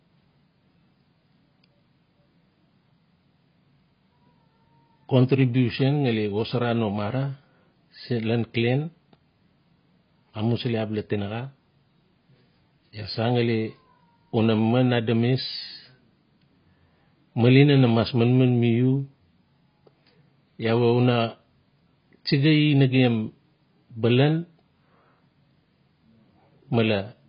contribution ngali xosara no mara sin khan clan amusili abala tinaba. Iaa san ngali una man ademis, malina na mas manman mi iu, iaa we una tsigai nagem balan mal